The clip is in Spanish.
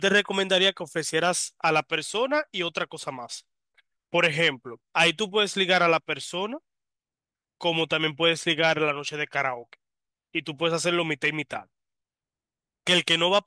te recomendaría que ofrecieras a la persona y otra cosa más. Por ejemplo, ahí tú puedes ligar a la persona, como también puedes ligar la noche de karaoke. Y tú puedes hacerlo mitad y mitad. Que el que no va